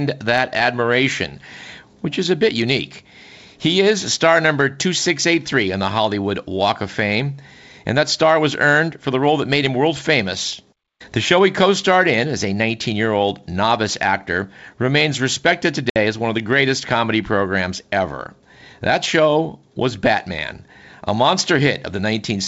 that admiration, which is a bit unique. He is star number 2683 on the Hollywood Walk of Fame, and that star was earned for the role that made him world famous. The show he co starred in as a 19 year old novice actor remains respected today as one of the greatest comedy programs ever. That show was Batman, a monster hit of the 1960s